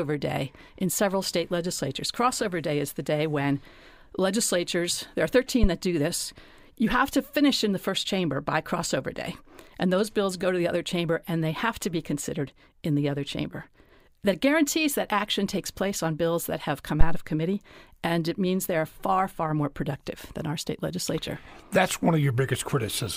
day in several state legislatures. Crossover day is the day when legislatures, there are 13 that do this, you have to finish in the first chamber by crossover day. And those bills go to the other chamber and they have to be considered in the other chamber that guarantees that action takes place on bills that have come out of committee, and it means they are far, far more productive than our state legislature. That's one of your biggest criticisms